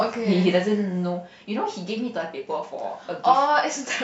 he he doesn't know you know he give me toilet paper for a gift